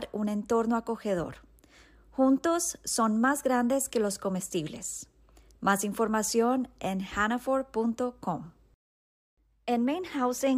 un entorno acogedor. Juntos son más grandes que los comestibles. Más información en hannaford.com. En Main Housing,